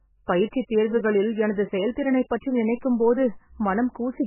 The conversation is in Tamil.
பயிற்சித் தேர்வுகளில் எனது செயல்திறனைப் பற்றி நினைக்கும் பொது மனம்